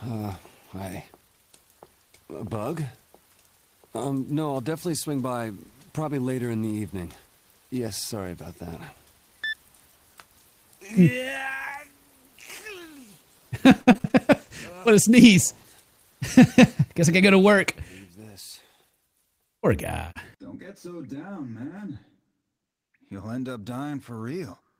uh, I... A bug? Um, no, I'll definitely swing by, probably later in the evening. Yes, sorry about that. what a sneeze. Guess I can go to work. Poor guy. Don't get so down, man. You'll end up dying for real.